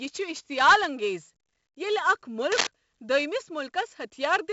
یہ چھُ اشتعیال انگیز ییلہ اكھ ملک دوٚیمِس ملکس ۂتھیار